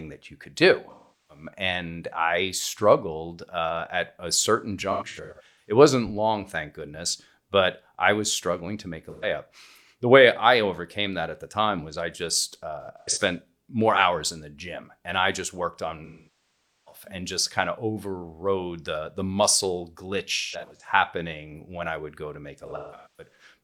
that you could do. and I struggled uh, at a certain juncture. It wasn't long, thank goodness, but I was struggling to make a layup. The way I overcame that at the time was I just uh, I spent more hours in the gym and i just worked on and just kind of overrode the the muscle glitch that was happening when i would go to make a layup but